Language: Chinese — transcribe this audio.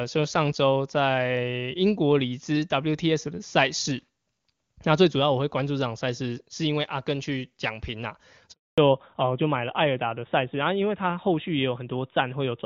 就上周在英国里兹 WTS 的赛事。那最主要我会关注这场赛事，是因为阿根去讲评啦，就哦就买了艾尔达的赛事然、啊，因为他后续也有很多站会有转